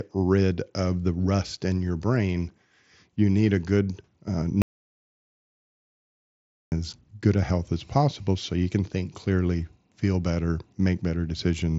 rid of the rust in your brain, you need a good uh, as good a health as possible so you can think clearly, feel better, make better decisions,